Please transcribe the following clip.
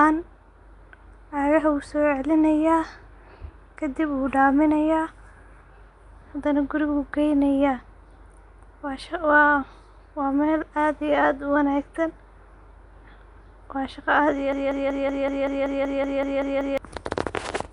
haan ,cagaha u soo celinaya kadib uu dhaminaya ,hadana guriga uu geynaya Mashaa ALLAH waa mel aad iyo aad u wanagsan. Waa shaqo aad iyo